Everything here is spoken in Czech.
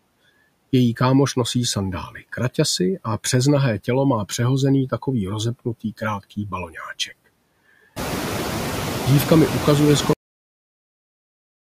její kámoš nosí sandály, kraťasy a přes nahé tělo má přehozený takový rozepnutý krátký baloňáček. Dívka mi ukazuje skoro místní